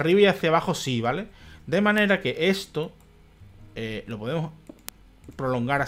arriba y hacia abajo sí, ¿vale? De manera que esto eh, lo podemos prolongar